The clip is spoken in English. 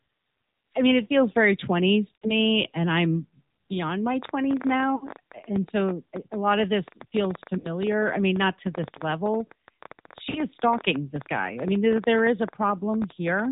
I mean, it feels very 20s me, and I'm beyond my 20s now. And so a lot of this feels familiar. I mean, not to this level. She is stalking this guy. I mean, there, there is a problem here.